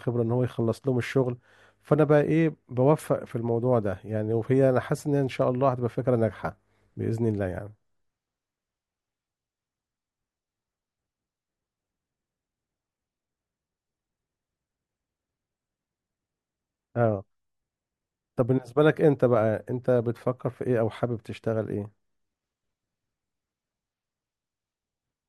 خبرة إن هو يخلص لهم الشغل فأنا بقى إيه بوفق في الموضوع ده يعني وهي أنا حاسس إن هي إن شاء الله هتبقى فكرة ناجحة بإذن الله يعني أه طب بالنسبة لك أنت بقى أنت بتفكر في إيه أو حابب تشتغل إيه؟